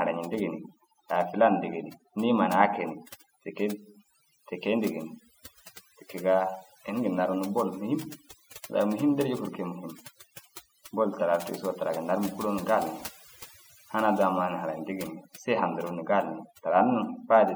harañindigi ni « ai filan » indigi ni. Niima na ai kee ni ti kee, ti kee indigi ni. Ti kegaa ini ginna ru unnu bol muhim, zaga muhim ndirii jikuu ru kege muhim. Bol taarar tigisoo taara ginna ru mûkuroo na gali ni hanadi ammaa ŋa na hanayindigi ni siha nduruu ni gali ni taara ru na fayida